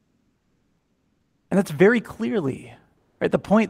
And that's very clearly right, the point